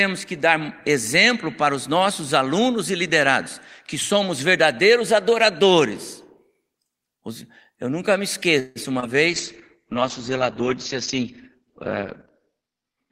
temos que dar exemplo para os nossos alunos e liderados, que somos verdadeiros adoradores. Eu nunca me esqueço, uma vez, o nosso zelador disse assim: eh,